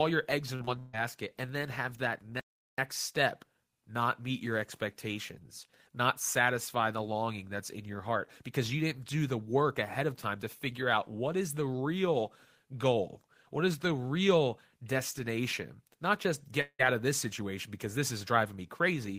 your eggs in one basket and then have that next step not meet your expectations, not satisfy the longing that's in your heart because you didn't do the work ahead of time to figure out what is the real goal. What is the real destination? Not just get out of this situation because this is driving me crazy,